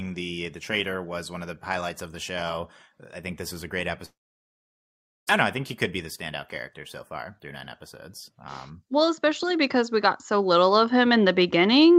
the the traitor was one of the highlights of the show. I think this was a great episode don't know. I think he could be the standout character so far through nine episodes. Um, well, especially because we got so little of him in the beginning,